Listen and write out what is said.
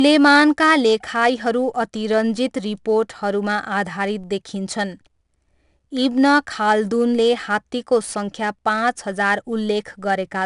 सुलेमानका लेखाइहरू अतिरञ्जित रिपोर्टहरूमा आधारित देखिन्छन्, इब्न खाल्दुनले हात्तीको सङ्ख्या पाँच हजार उल्लेख गरेका